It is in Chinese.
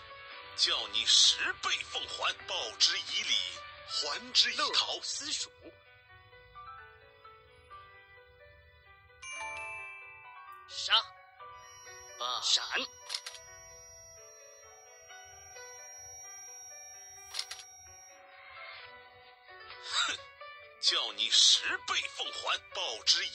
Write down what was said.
叫你十倍奉还，报之以礼，还之以桃。私不蜀。杀！闪！哼！叫你十倍奉还，报之以